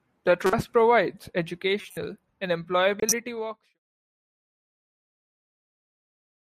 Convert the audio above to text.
The Trust provides educational and employability workshops and mentoring schemes.